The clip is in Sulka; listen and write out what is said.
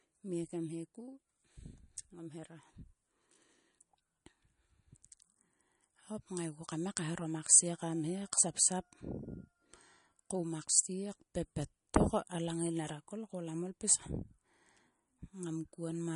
mie ke mhe ku ngom hera hop ngaigu. Kam ngai kaeharom ksapsap koum a ksie. kpepet to a langail nera kol koul kam pis ngam kuon ma